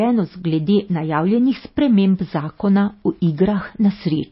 glede najavljenih sprememb zakona o igrah na srečo.